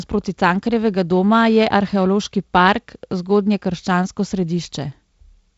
nasproti Cankarjevega doma, je arheološki park Zgodnjekrščansko središče.